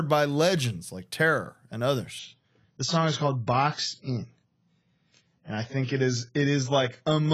by legends like Terror and others. This song is called Boxed In. And I think it is it is like